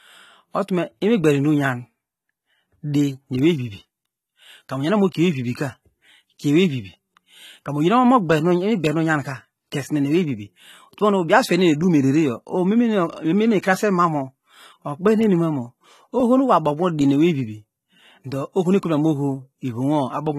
otume imigberinummu imyan di muewey vivi kamu unyanukunu mu kie ewey vivi kie eweivivi kamu oyin onogber nu unyanka kesne nueweyvivi utomokuru ubiaswey nu eniedumerere omemen krasomarmu okpernenimamu ohonuwoabokuna udinuevivi ndo oho nu ekotumam oho ivomioo abokumu